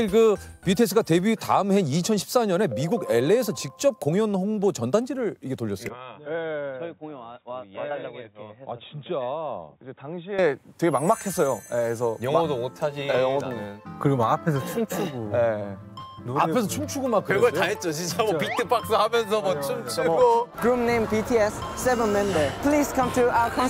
그 BTS가 데뷔 다음 해 2014년에 미국 LA에서 직접 공연 홍보 전단지를 이게 돌렸어요. 아. 네. 네. 저희 공연 와, 와, 예. 와달라고 예. 이렇게 해서. 아 진짜. 이제 당시에 되게 막막했어요. 네, 그래서 영어도 막, 못하지. 네, 영어도. 나는. 그리고 막 앞에서 춤추고. 네. 앞에서 춤추고 막 그랬어요? 별걸 다 했죠 진짜 뭐 비트박스 하면서 뭐 춤추고 뭐. Group name BTS, seven member Please come to our